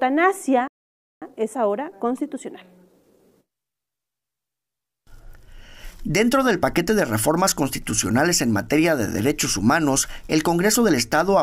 eutanasia es ahora constitucional. Dentro del paquete de reformas constitucionales en materia de derechos humanos, el Congreso del Estado